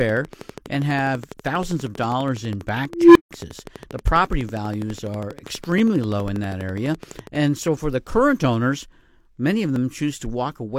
and have thousands of dollars in back taxes. The property values are extremely low in that area, and so for the current owners, Many of them choose to walk away